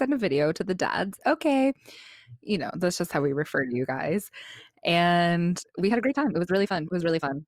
send a video to the dads? Okay. You know, that's just how we refer to you guys. And we had a great time. It was really fun. It was really fun.